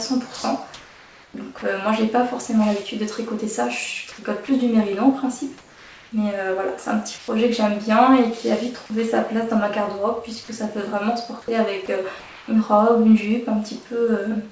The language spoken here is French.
100%. Donc euh, moi j'ai pas forcément l'habitude de tricoter ça, je tricote plus du mérino en principe. Mais euh, voilà, c'est un petit projet que j'aime bien et qui a vite trouvé sa place dans ma garde-robe puisque ça peut vraiment se porter avec euh, une robe, une jupe, un petit peu, euh,